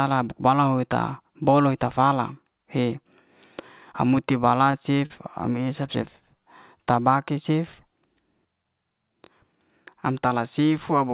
ta'la balau eta bo'loh eta fala he am uhti bala cef am esa cef tabake cef am tala sifu